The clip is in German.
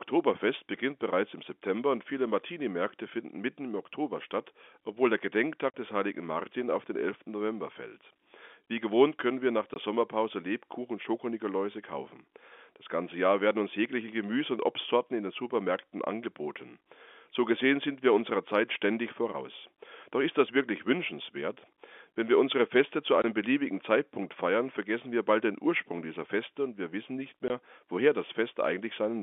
Oktoberfest beginnt bereits im September und viele Martini-Märkte finden mitten im Oktober statt, obwohl der Gedenktag des heiligen Martin auf den 11. November fällt. Wie gewohnt können wir nach der Sommerpause Lebkuchen und Schokonikoläuse kaufen. Das ganze Jahr werden uns jegliche Gemüse- und Obstsorten in den Supermärkten angeboten. So gesehen sind wir unserer Zeit ständig voraus. Doch ist das wirklich wünschenswert? Wenn wir unsere Feste zu einem beliebigen Zeitpunkt feiern, vergessen wir bald den Ursprung dieser Feste und wir wissen nicht mehr, woher das Fest eigentlich seinen